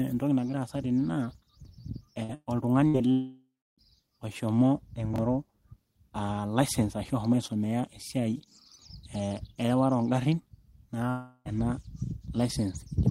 entoki nagira aasa tene naa ee oltung'ani ele loshomo aing'oru aa license ashu eshomo aisomeya esiai e ereware oongarrin neeku ena license